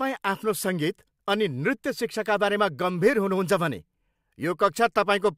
तपाईँ आफ्नो सङ्गीत अनि नृत्य शिक्षाका बारेमा गम्भीर हुनुहुन्छ भने यो कक्षा तपाईँको